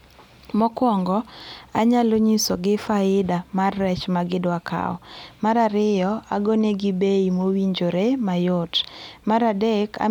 Mokuongo anyalo nyisogi faida ma rech ma gidwa kaw, mar ariyo agone gi bei ma owinjore mayot, mar adek